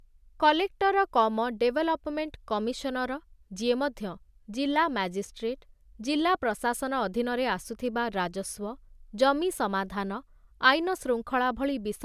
collector cum development commissioner, ଯିଏ ମଧ୍ୟ ଜିଲ୍ଲା ମାଜିଷ୍ଟ୍ରେଟ, ଜିଲ୍ଲା ପ୍ରଶାସନ ଅଧୀନରେ ଆସୁଥିବା ରାଜସ୍ୱ, ଜମି ସମାଧାନ, ଆଇନ ଶୃଙ୍ଖଳା ଭଳି